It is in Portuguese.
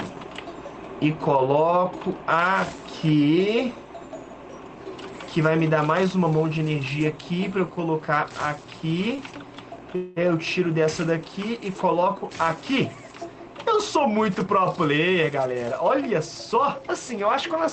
e coloco aqui que vai me dar mais uma mão de energia aqui para eu colocar aqui. E aí eu tiro dessa daqui e coloco aqui. Eu sou muito pro player, galera. Olha só. Assim, eu acho que eu nasci